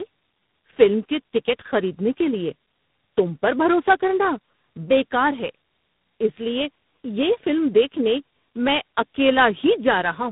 film کے ticket خریدنے کے لیے تم پر بھروسہ کرنا بیکار ہے، اس لیے یہ فلم دیکھنے میں اکیلا ہی جا رہا